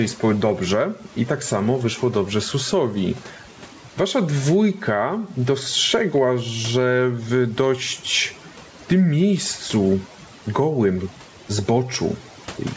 dobrze i tak samo wyszło dobrze Susowi. Wasza dwójka dostrzegła, że w dość w tym miejscu gołym zboczu tej,